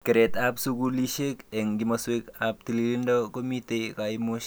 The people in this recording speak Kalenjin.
Keret ab sukulishek eng kimoswek ab tilildo komitei kaimoshek.